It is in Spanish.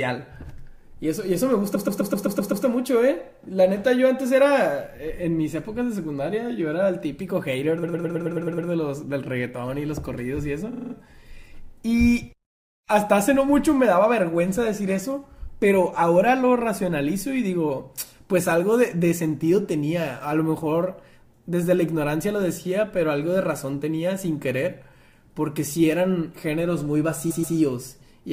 Y eso, y eso me gusta mucho, ¿eh? La neta, yo antes era, eh, en mis épocas de secundaria, yo era el típico hater de los, del reggaetón y los corridos y eso. Y hasta hace no mucho me daba vergüenza decir eso, pero ahora lo racionalizo y digo, pues algo de, de sentido tenía. A lo mejor desde la ignorancia lo decía, pero algo de razón tenía sin querer, porque sí eran géneros muy vacíos. Y